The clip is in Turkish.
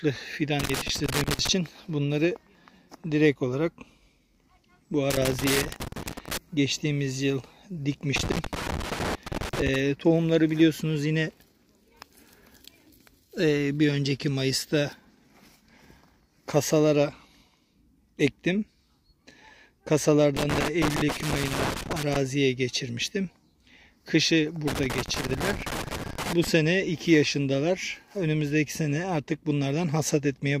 fidan yetiştirdiğimiz için bunları direkt olarak bu araziye geçtiğimiz yıl dikmiştim. E, tohumları biliyorsunuz yine ee, bir önceki Mayıs'ta kasalara ektim. Kasalardan da Eylül-Ekim ayında araziye geçirmiştim. Kışı burada geçirdiler. Bu sene 2 yaşındalar. Önümüzdeki sene artık bunlardan hasat etmeye